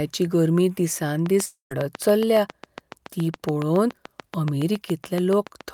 गर्मी दिसान दीस वाडत चल्ल्या ती पळोवन अमेरिकेंतले लोक